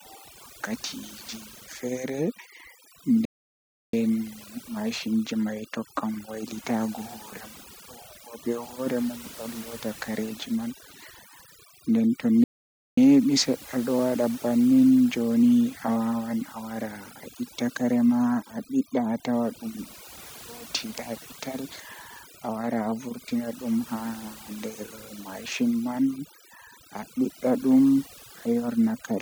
faya